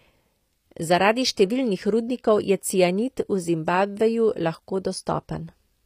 Zaradi številnih rudnikov je cianid v Zimbabveju lahko dostopen.